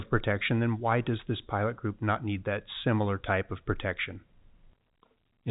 of protection, then why does this pilot group not need that similar type of protection?